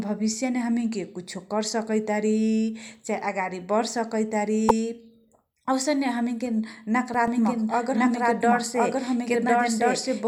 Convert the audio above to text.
भविष्यमे कुशो कर सकैतारी चाहे अगाडी बढ सकैतारी । औसने हमिनके नकारात्मक अगर हमिन के केतना जन डकसे